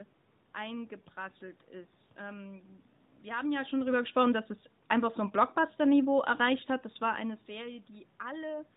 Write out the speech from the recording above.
eingeprasselt ist. Ähm, wir haben ja schon darüber gesprochen, dass es einfach so ein Blockbuster-Niveau erreicht hat. Das war eine Serie, die alle